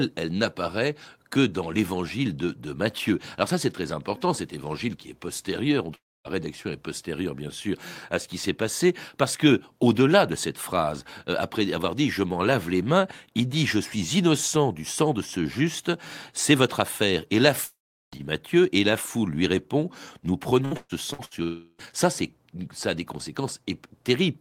elle n'apparaît que dans l'évangile de, Matthieu. Alors ça c'est très important, cet évangile qui est postérieur, en tout rédaction est postérieur bien sûr à ce qui s'est passé, parce que au-delà de cette phrase, euh, après avoir dit je m'en lave les mains, il dit je suis innocent du sang de ce juste, c'est votre affaire. Et la dit Matthieu, et la foule lui répond, nous prenons ce sang sur Ça c'est ça a des conséquences terribles